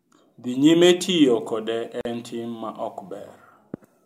Dhi nyime tiyo kode en tim ma ok ber.